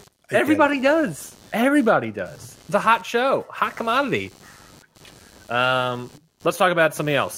I Everybody get it. does. Everybody does. It's a hot show, hot commodity. Um, let's talk about something else.